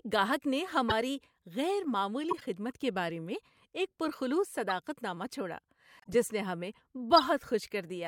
گاہک نے ہماری غیر معمولی خدمت کے بارے میں ایک پر خلوص صداقت نامہ چھوڑا جس نے ہمیں بہت خوش کر دیا۔